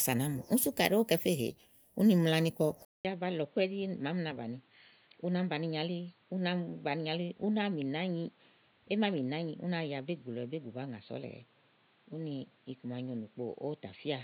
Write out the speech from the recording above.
ása à nàáa mù. úni sú kaɖi ówò òó kɛ fé hèe, úni mla ni kó yá bá lɔ̀ku ɛ́ɛɖí màámi na mi bàni ìnyalíi u na mi bàni ìnyalíi ú náa mì nàányi é màa mì nàányi ú náa ya bégù lɔɔwɛ bégù bàáa ŋà so ɔ̀lɛ̀ɛ, úni iku ma nyo ìnùkpo ówò tà fíà